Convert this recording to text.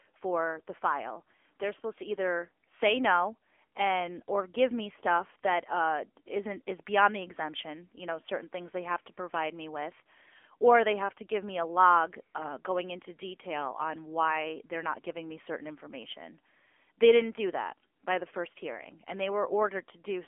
for the file, they're supposed to either say no and or give me stuff that uh, not is beyond the exemption. You know, certain things they have to provide me with, or they have to give me a log uh, going into detail on why they're not giving me certain information. They didn't do that by the first hearing, and they were ordered to do